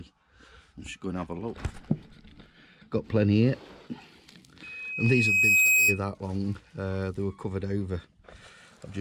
I'm just going to have a look. Got plenty here. And these have been sat here that long. Uh, they were covered over. I've